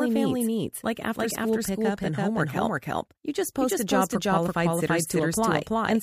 family needs, like after school pickup and homework help. You just post a job for qualified sitters to apply.